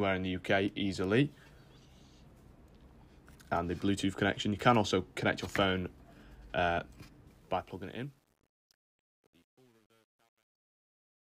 in the UK easily. And the Bluetooth connection. You can also connect your phone uh, by plugging it in. Got the full reverse camera here with the guidance lines